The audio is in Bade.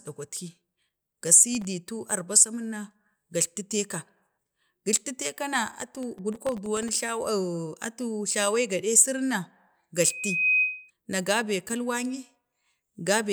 kazidakotki, ga siditu arbasan, nin na gagttete ka, gajttatetu gudkon dowan glawa, ata atu glawai gaɗe sirin na gapati, na gabee, kalwan nyee gabee,